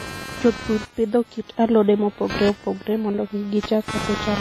Jopur pidho kit alode mopogore opogore mondo kik gichak ketho cham